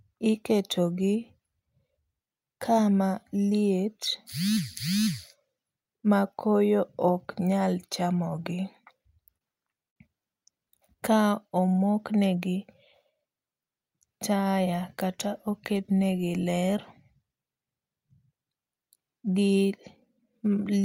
iketogi kama liet makoyo ok nyal chamogi ka omoknegi taya kata oketnegi ler gi